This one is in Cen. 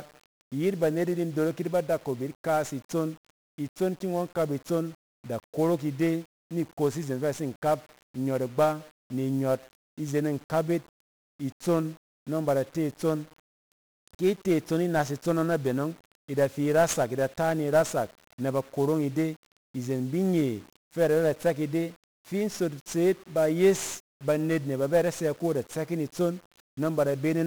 iyit in darok yit badakop yit, itson ki ngɔn kap itson da korok ide nikos nizen fe batsin kap inyonagba in inyɔt itsin ni kap yit itson nɔng ba da te itson ki inas itson yɔng aben i data ni rasak na ba korong ide izen bi ba bɛ ba tsɛt ide, banet ba bɛ ba da sɛ mo nɔng i da bin tsɛk yin itsen bada bane